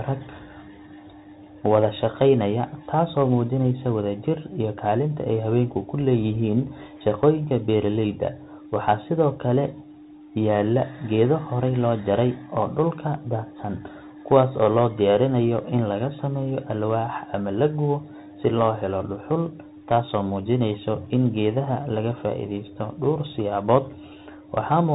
rag wada shaqaynaya taasoo muujinaysa wada jir iyo kaalinta ay haweenku ku leeyihiin shaqooyinka beeraleyda waxaa sidoo kale yaala geedo horay loo jaray oo dhulka daadsan kuwaas oo loo diyaarinayo in laga sameeyo alwaax ama la gubo si loo helo dhuxul taasoo muujinaysa in geedaha laga faa’iidaysto dhowr siyaabood waxaa